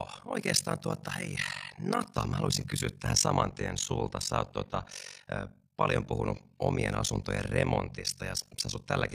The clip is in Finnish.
oikeastaan tuota, hei Nata, mä haluaisin kysyä tähän saman tien sulta. Sä oot tuota, paljon puhunut omien asuntojen remontista ja sä asut tälläkin